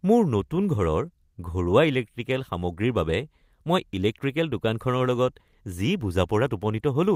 মোৰ নতুন ঘৰৰ ঘৰুৱা ইলেক্ট্ৰিকেল সামগ্ৰীৰৰ বাবে মই ইলেক্ট্ৰিকেল দোকানখনৰ লগত যি বুজা-পৰাত উপনীত হ'লো